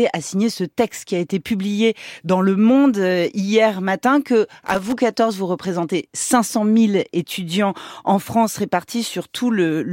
à signer ce texte qui a été publié dans Le Monde euh, hier matin, que à vous 14 vous représentez 500 000 étudiants en France répartis sur tout le,